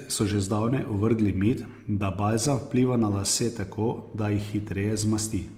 so že zdavnaj ovrgli mit, da balzam vpliva na lase tako, da jih hitreje zmasti.